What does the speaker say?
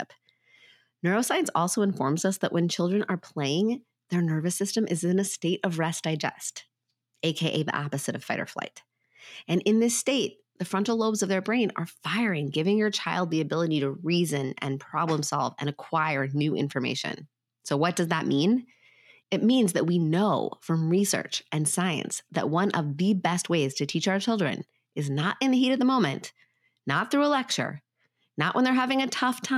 Neuroscience also informs us that when children are playing, their nervous system is in a state of rest digest, aka the opposite of fight or flight. And in this state, the frontal lobes of their brain are firing, giving your child the ability to reason and problem solve and acquire new information. So, what does that mean? It means that we know from research and science that one of the best ways to teach our children is not in the heat of the moment, not through a lecture, not when they're having a tough